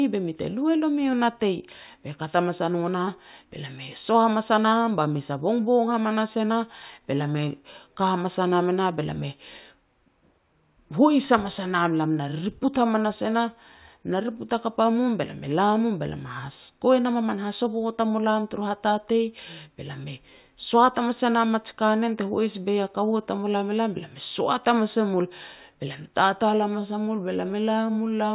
be mi te lu e nomi u natei." Be kat hamas a no nah, be lam e soh hamas a nam ba mes a bongbong hamanas e nah, be lam e ka hamanas a nam e nah, be lam e hois hamas a nam. Lam na ririput hamanas e nah, na riput hakap a mum, be e la mum be lam hasiko e nam a min hasovo tamulam tur hatatei, be lam e sot hamas e nam a ji kanen te hois boi a kaua tamulam e lam, be lam e soat hamas e mul. Be lam tatal hamas a mul, be lam e la mul, la